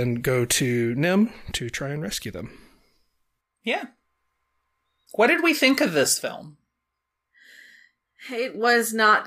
and go to NIMH to try and rescue them. Yeah. What did we think of this film? It was not